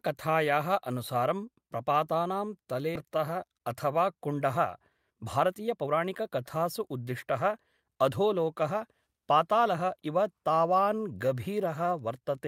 लोककथायाः अनुसारं प्रपातानां तले गर्तः अथवा कुण्डः भारतीयपौराणिककथासु उद्दिष्टः अधोलोकः पातालः इव तावान् गभीरः वर्तते